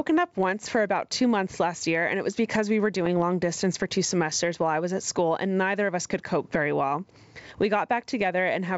broken up once for about two months last year, and it was because we were doing long distance for two semesters while I was at school, and neither of us could cope very well. We got back together and have